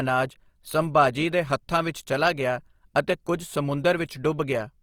ਅਨਾਜ ਸੰਭਾਜੀ ਦੇ ਹੱਥਾਂ ਵਿੱਚ ਚਲਾ ਗਿਆ ਅਤੇ ਕੁਝ ਸਮੁੰਦਰ ਵਿੱਚ ਡੁੱਬ ਗਿਆ।